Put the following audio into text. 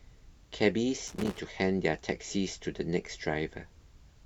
cabbies need to hand their taxis to the next driver